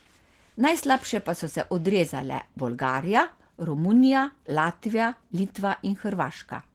Najslabše pa so se odrezale Bolgarija, Romunija, Latvija, Litva in Hrvaška.